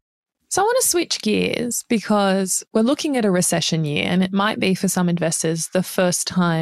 So, I want to switch gears because we're looking at a recession year, and it might be for some investors the first time